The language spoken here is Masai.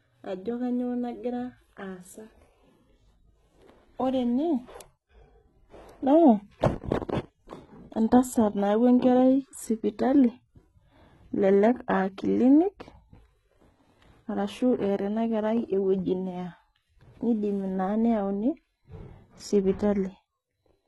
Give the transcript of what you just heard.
Ajo kainyio nagira asaa ore ene naa entasati nayaua enkerai sipitali elelek aa kilinik arashu etaa ena kerai ewueji neyaa nidimu naa neyauni sipitali